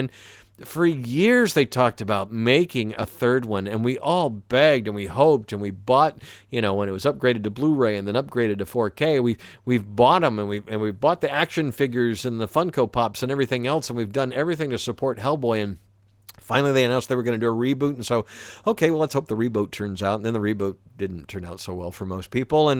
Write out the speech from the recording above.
And for years they talked about making a third one and we all begged and we hoped and we bought you know when it was upgraded to blu-ray and then upgraded to 4k we we've bought them and we and we bought the action figures and the funko pops and everything else and we've done everything to support hellboy and Finally, they announced they were going to do a reboot, and so, okay, well, let's hope the reboot turns out. And then the reboot didn't turn out so well for most people, and